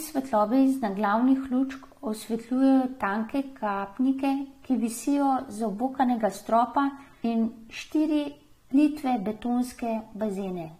svetlobe iz naglavnih lučk osvetljujejo tanke kapnike, ki visijo z obokanega stropa, in štiri plitve betonske bazene.